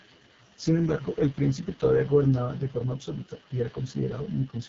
Sin embargo, el príncipe todavía gobernaba de forma absoluta y era considerado muy conservador.